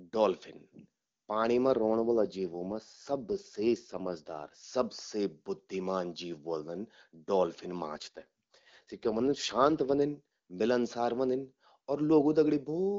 डॉल्फिन...पाणि मां रौंण वल़ा जीवों मां सबसे समझदार, सबसे बुद्धिमान जीव ब्वोलद डॉल्फिन माछ ते। सि क्या ह्वोंदिन, शांत ह्वोंदिन, मिलनसार ह्वोंदिन अर ल्वोगूं दगड़ि भौत